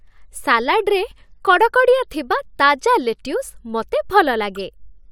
ସାଲାଡ଼୍‌ରେ କଡ଼କଡ଼ିଆ ଥିବା ତାଜା ଲେଟ୍ୟୁସ ମୋତେ ଭଲଲାଗେ।